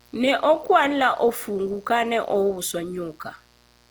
ne okwalna ofungu kane auso nyuka